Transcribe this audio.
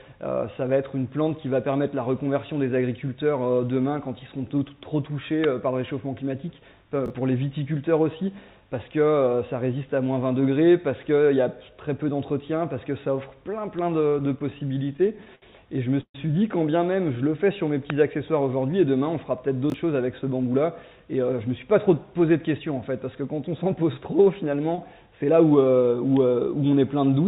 ça va être une plante qui va permettre la reconversion des agriculteurs demain quand ils seront trop touchés par le réchauffement climatique, pour les viticulteurs aussi, parce que ça résiste à moins 20 degrés, parce qu'il y a très peu d'entretien, parce que ça offre plein plein de possibilités. Et je me suis dit, quand bien même je le fais sur mes petits accessoires aujourd'hui, et demain on fera peut-être d'autres choses avec ce bambou-là. Et euh, je me suis pas trop posé de questions en fait, parce que quand on s'en pose trop, finalement, c'est là où, euh, où, euh, où, on est plein de doutes.